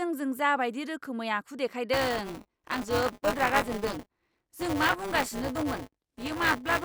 जोंजों जा बायदि रोखोमै आखु देखायदों, आं जोबोद रागा जोंदों, जों मा बुंगासिनो दंमोन बियो माब्लाबाबो